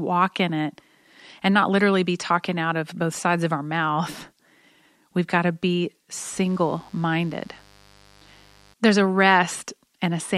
walk in it and not literally be talking out of both sides of our mouth, we've got to be single minded. There's a rest and a